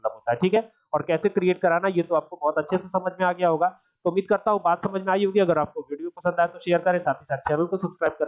मतलब होता है ठीक है और कैसे क्रिएट कराना ये तो आपको बहुत अच्छे से समझ में आ गया होगा तो उम्मीद करता हूँ बात समझ में आई होगी अगर आपको वीडियो पसंद आए तो शेयर करें साथ ही साथ चैनल को सब्सक्राइब